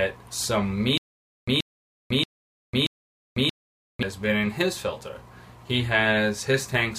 some media has been in his filter. He has his tank